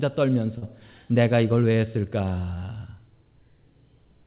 혼자 떨면서 내가 이걸 왜 했을까?